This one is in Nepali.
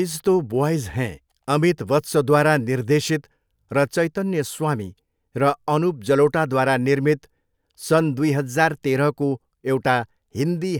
तो ब्वाइज हैं अमित वत्सद्वारा निर्देशित र चैतन्य स्वामी र अनुप जलोटाद्वारा निर्मित सन् दुई हजार तेह्रको एउटा हिन्दी